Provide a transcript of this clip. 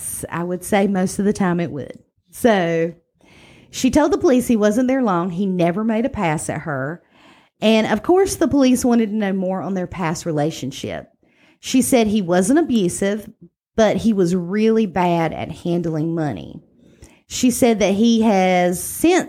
I would say most of the time it would. So she told the police he wasn't there long. He never made a pass at her. And of course, the police wanted to know more on their past relationship. She said he wasn't abusive, but he was really bad at handling money. She said that he has, since